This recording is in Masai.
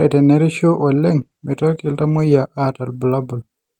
Ore tenerishu oleng meitoki iltamoyia aata irbulabol